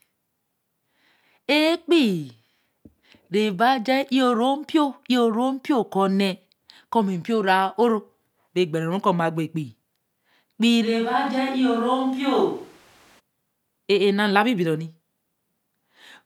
epeii ra ba cha eoro npio ē ōro npio okae nee koo bi npio re oor, ear na labi bo tor